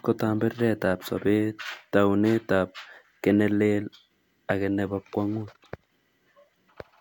ko tambiriretab sobeet, taunetab kei ne lel ake nebo kwong'ut.